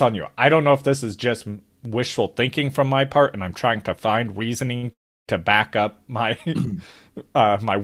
telling you, I don't know if this is just wishful thinking from my part, and I'm trying to find reasoning to back up my uh, my